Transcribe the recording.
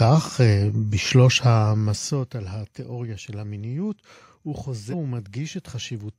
כך, אה, בשלוש המסות על התיאוריה של המיניות, הוא חוזר ומדגיש את חשיבותה